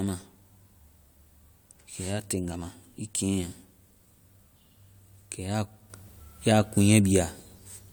Kɛ ya tɛŋg a ma, ii keŋ. Kɛ ya-ya kuŋ bia